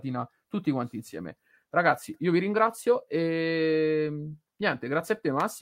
tutti quanti insieme. Ragazzi, io vi ringrazio e niente, grazie a te Massi